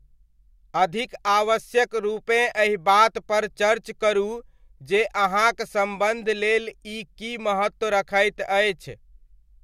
अधिक आवश्यक रूपेँ एहि बातपर चर्च करू जे अहाँक सम्बन्ध लेल ई की महत्व रखैत अछि।